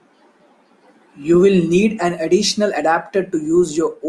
You will need an additional adapter to use your